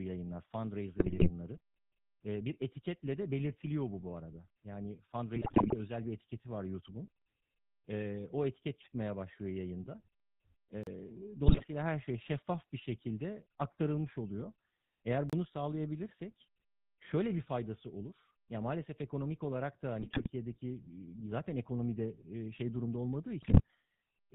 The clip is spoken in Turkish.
yayınlar, fundraiser yayınları. E, bir etiketle de belirtiliyor bu bu arada. Yani fundraiser diye özel bir etiketi var YouTube'un. E, o etiket çıkmaya başlıyor yayında. E, dolayısıyla her şey şeffaf bir şekilde aktarılmış oluyor. Eğer bunu sağlayabilirsek şöyle bir faydası olur. Ya maalesef ekonomik olarak da hani Türkiye'deki zaten ekonomide e, şey durumda olmadığı için